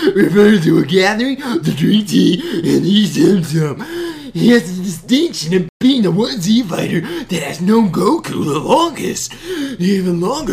refers to a gathering, the drink tea, and he sips some. He has the distinction of being the one Z fighter that has known Goku the longest, even longer